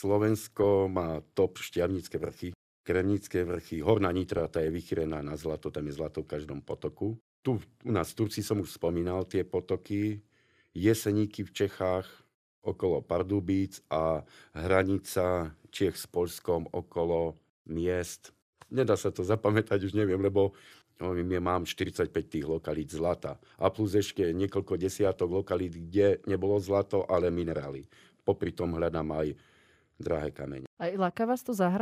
Slovensko má top šťavnické vrchy, kremnické vrchy, horná nitra, tá je vychrená na zlato, tam je zlato v každom potoku. Tu u nás v Turci som už spomínal tie potoky, jeseníky v Čechách okolo Pardubíc a hranica Čech s Polskom okolo miest. Nedá sa to zapamätať, už neviem, lebo ja mám 45 tých lokalít zlata. A plus ešte niekoľko desiatok lokalít, kde nebolo zlato, ale minerály popri tom hľadám aj drahé kamene. A láka vás to